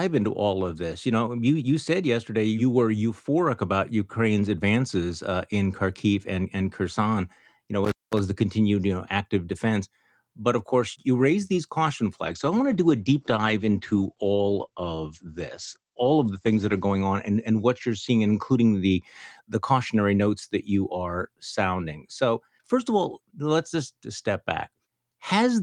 into all of this. You know, you, you said yesterday you were euphoric about Ukraine's advances uh, in Kharkiv and, and Kherson, you know, as the continued, you know, active defense. But of course, you raise these caution flags. So I want to do a deep dive into all of this, all of the things that are going on and, and what you're seeing, including the the cautionary notes that you are sounding. So first of all, let's just step back. Has